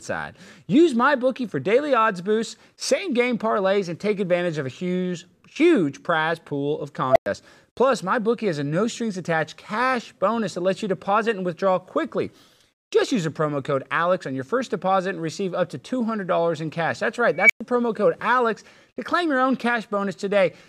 side. Use MyBookie for daily odds boosts, same game parlays, and take advantage of a huge, huge prize pool of contests. Plus, MyBookie has a no strings attached cash bonus that lets you deposit and withdraw quickly. Just use the promo code ALEX on your first deposit and receive up to $200 in cash. That's right, promo code ALEX to claim your own cash bonus today.